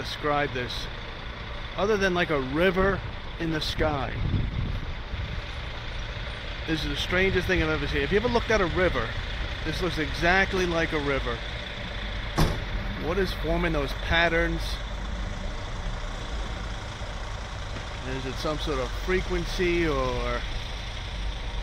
describe this other than like a river in the sky. This is the strangest thing I've ever seen. If you ever looked at a river, this looks exactly like a river. What is forming those patterns? Is it some sort of frequency or